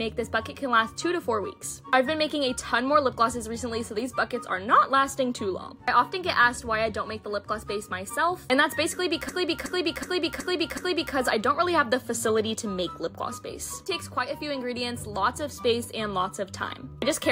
make, this bucket can last two to four weeks. I've been making a ton more lip glosses recently so these buckets are not lasting too long. I often get asked why I don't make the lip gloss base myself and that's basically because I don't really have the facility to make lip gloss base. It takes quite a few ingredients, lots of space, and lots of time. I just